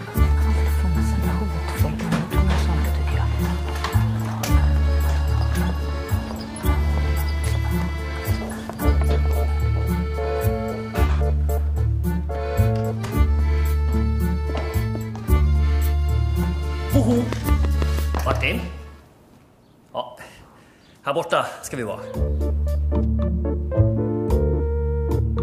Huhu. Martin? Här borta ska vi vara.